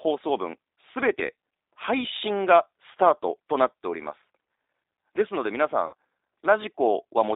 放送分すべて配信がスタートとなっておりますですので皆さんラジコはも